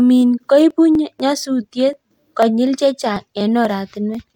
tumin koibu nyasusiet konyil chechang eng oratinwek